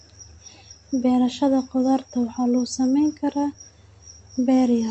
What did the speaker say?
Beerashada khudaarta waxaa lagu samayn karaa beer yar.